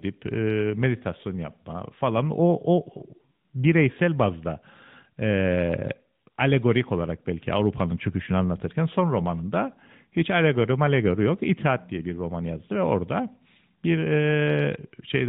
gidip meditasyon yapma falan o, o bireysel bazda e, alegorik olarak belki Avrupa'nın çöküşünü anlatırken son romanında hiç alegori malegori yok. İtaat diye bir roman yazdı ve orada bir e, şeyde